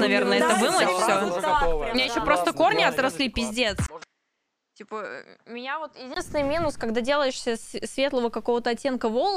наверное, это вымыть все. У меня еще просто корни отросли, пиздец. Типа, э, меня вот единственный минус, когда делаешь светлого какого-то оттенка